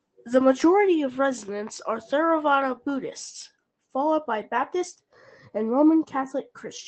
The majority of residents are Theravada Buddhists, followed by Baptist and Roman Catholic